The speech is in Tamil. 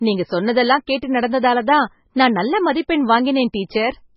நீங்க சொன்னதெல்லாம் கேட்டு நடந்ததால தான் நான் நல்ல மதிப்பெண் வாங்கினேன் டீச்சர்.